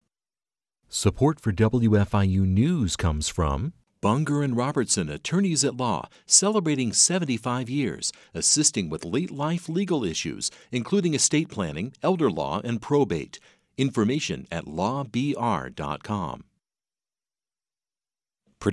Support for WFIU News comes from Bunger and Robertson, attorneys at law, celebrating 75 years, assisting with late life legal issues, including estate planning, elder law, and probate. Information at lawbr.com.